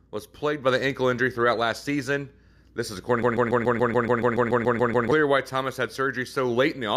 was plagued by the ankle injury throughout last season. This is according unclear why Thomas had surgery so late in the